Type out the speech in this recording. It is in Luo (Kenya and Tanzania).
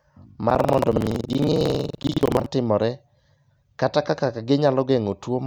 mar mondo mi ging'e gigo matimore kata kaka ginyalo geng'o tuo